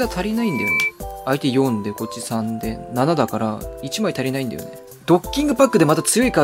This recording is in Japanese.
が足りないんだよね。相手4で、こっち3で、7だから、1枚足りないんだよね。ドッキングパックでまた強いカー